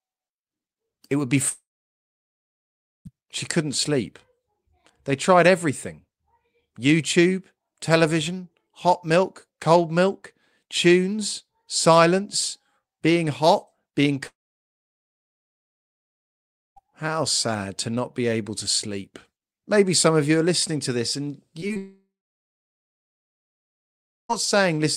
It would be four She couldn't sleep. They tried everything YouTube, television, hot milk, cold milk, tunes, silence, being hot, being how sad to not be able to sleep. Maybe some of you are listening to this and you not saying listening